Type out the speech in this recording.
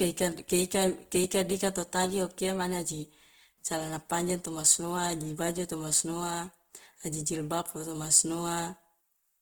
kei- ka kei- ka kei- ka dika to tagi o kia mane aji calana panjang to ma sinoa, aji baju to ma sinoa, aji jilbab lo to ma sinoa,